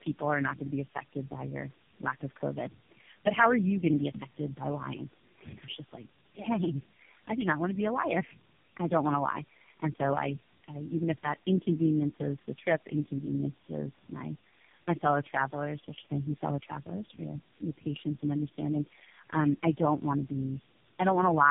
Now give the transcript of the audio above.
people are not going to be affected by your lack of COVID. But how are you going to be affected by lying? And I was just like, dang, I do not want to be a liar. I don't want to lie. And so I, I even if that inconveniences the trip, inconveniences my my fellow travelers, which thank you, fellow travelers, for your your patience and understanding. Um, I don't want to be I don't want to